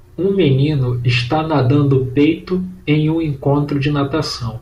Um menino está nadando peito em um encontro de natação.